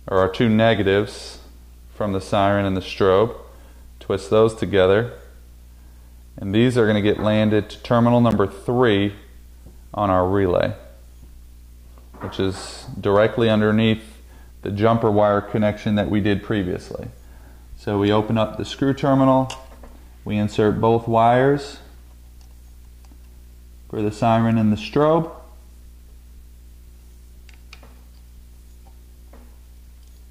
or our two negatives from the siren and the strobe, twist those together. And these are going to get landed to terminal number three on our relay, which is directly underneath the jumper wire connection that we did previously. So we open up the screw terminal, we insert both wires for the siren and the strobe,